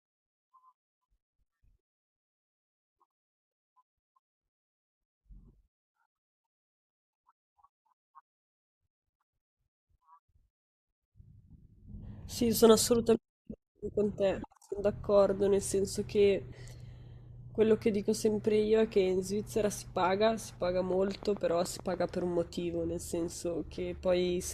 Sì, sono assolutamente con te, sono d'accordo, nel senso che quello che dico sempre io è che in Svizzera si paga, si paga molto, però si paga per un motivo, nel senso che poi i